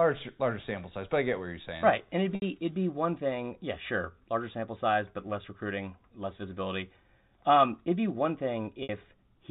Larger, larger sample size, but I get what you're saying. Right, and it'd be it'd be one thing. Yeah, sure, larger sample size, but less recruiting, less visibility. Um, it'd be one thing if he